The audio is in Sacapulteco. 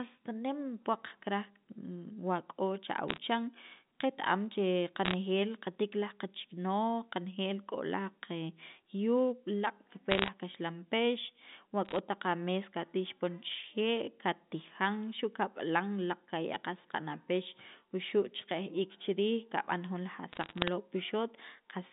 Qast nem puwaq kiraj, wa k'o cha awuchan qet- am che qanejeel katiik laj qachinoj, qanejeel k'o laj qajuyuub' laaq' kipe laj kaxlanpex wa k'o taq amees katix poon chixe' katijan xu' kab'alan laaq' qaya' qaaj saqa'n apex wuxu' cheqe'j iik chi riij kab'an jun las asaqmaloob' pi xoot qas